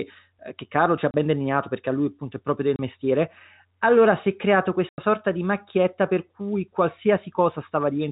eh, che Carlo ci ha ben delineato perché a lui appunto è proprio del mestiere, allora si è creato questa sorta di macchietta per cui qualsiasi cosa stava